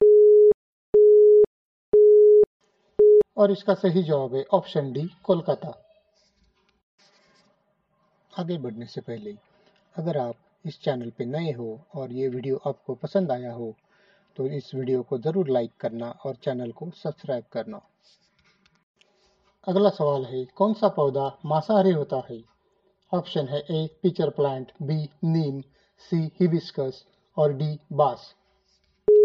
और इसका सही जवाब है ऑप्शन डी कोलकाता आगे बढ़ने से पहले अगर आप इस चैनल पर नए हो और ये वीडियो आपको पसंद आया हो तो इस वीडियो को ज़रूर लाइक करना और चैनल को सब्सक्राइब करना अगला सवाल है कौन सा पौधा मांसाहारी होता है ऑप्शन है A pitcher plant B Neem C hibiscus और डी बास